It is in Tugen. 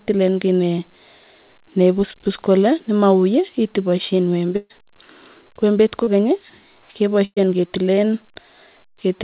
iteleen kei, ne puspus kole, ni mauu, ipaisheen wembet, wembet kokeny, kepaishen ketileen